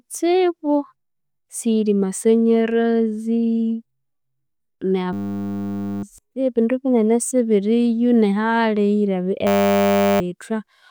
mwakutsiibu, siyiri masenyerezi, n'abandu ebindu binene isibiriyo inihali iyiri ebi bithwa,